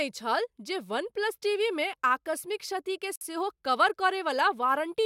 नहि छल जे वन प्लस टीवीमे आकस्मिक क्षतिकेँ सेहो कवर करयवला वारन्टी